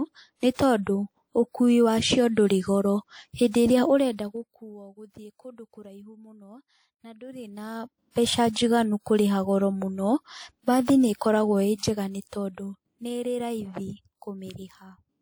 nĩ tondũ ũkui wacio ndũri goro. Hĩndĩ ĩrĩa ũreda gũkuo gũthiĩ kũndũ kũraihu mũno, na ndũrĩ na mbeca njiganu kũrĩha goro mũno, mbathi nĩ ĩkoragwo ĩ njiganu tondũ nĩ ĩrĩ raithi kũmĩrĩha.